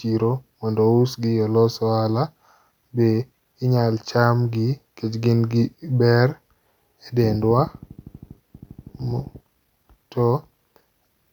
chiro mondo ousgi olos ohala. Be inyal chamgi nikech gin gi ber e dendwa. To